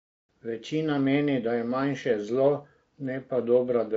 Večina meni, da je manjše zlo, ne pa dobra